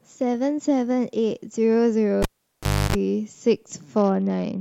seven seven eight zero zero three six four nine